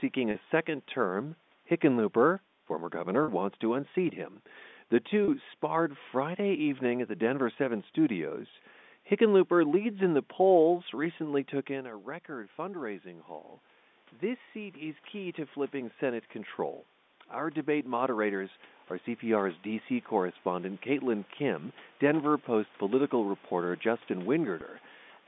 seeking a second term. Hickenlooper, former governor, wants to unseat him. The two sparred Friday evening at the Denver 7 studios. Hickenlooper leads in the polls, recently took in a record fundraising haul. This seat is key to flipping Senate control. Our debate moderators are CPR's DC correspondent Caitlin Kim, Denver Post political reporter Justin Wingerter,